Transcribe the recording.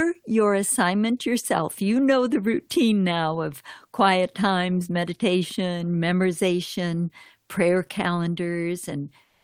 your assignment yourself. You know the routine now of quiet times, meditation, memorization, prayer calendars, and